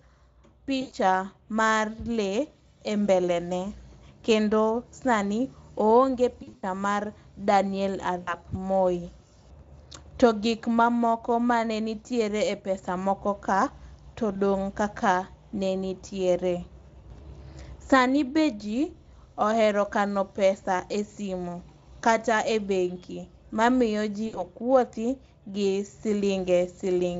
picha mar lee e mbele ne kendo sani oonge picha mar Daniel Arap Moi .To gik mamoko mane nitiere e pesa moko ma todong' kaka ne nitiere. Sani be jii ohero kano pesa e simo kata e bengi mamiyo jiii ok wuothi gi silinge silinge